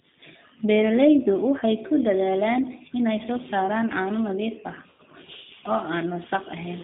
Beeraleydu waxay ku dadaalaan inay soo saaraan caano nadiif ah oo aan wasakh ahayn.